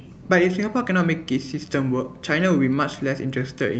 but if Singapore cannot make its system work China will be much less interested in